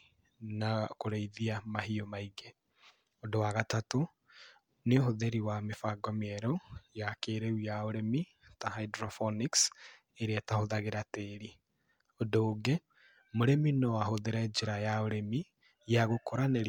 na kũrĩithia mahiũ maingĩ. Ũndũ wa gatatũ, nĩ ũhũthĩri wa mĩbango mĩerũ, ya kĩrĩu ya ũrĩmi, ta hydroponics, ĩrĩa ĩtahũthagĩra tĩĩri. Ũndũ ũngĩ, mũrĩmi no ahũthĩre njĩra ya ũrĩmi, ya gũkũranĩria